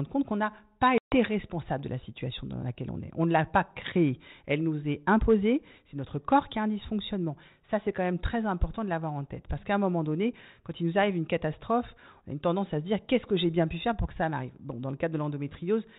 compte qu'on a pas responsable de la situation dans laquelle on est. On ne l'a pas créée. Elle nous est imposée. C'est notre corps qui a un dysfonctionnement. Ça, c'est quand même très important de l'avoir en tête. Parce qu'à un moment donné, quand il nous arrive une catastrophe, on a une tendance à se dire qu'est-ce que j'ai bien pu faire pour que ça m'arrive Bon, dans le cas de l'endométriose,